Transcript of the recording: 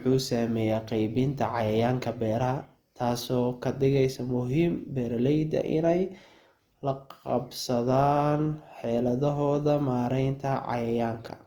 wuxuu saameeyaa qaybinta cayayaanka beeraha, taasoo ka dhigaysa muhiim beeralayda inay la qabsadaan xeeladahooda maaraynta cayayaanka.